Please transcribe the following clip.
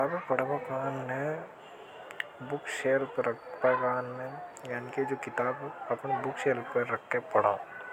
पढ़बा कान book shelf पर रख पर कान में। यानिके जो किताब अपने बुक सेल्फ पर रखके पढ़ाओ।